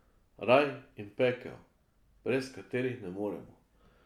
Raj in pekel, brez katerih ne moremo.